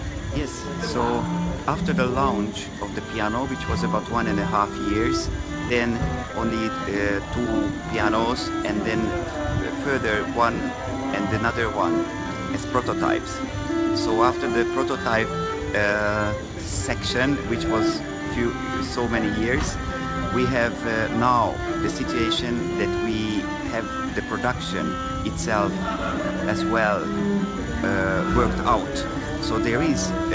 Yes, so after the launch of the piano, which was about one and a half years, then only uh, two pianos and then further one and another one as prototypes. So after the prototype uh, section, which was few so many years, we have uh, now the situation that we have the production itself as well uh, worked out. So there is